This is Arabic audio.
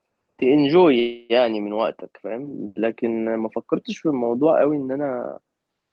تنجوي يعني من وقتك فاهم لكن ما فكرتش في الموضوع قوي ان انا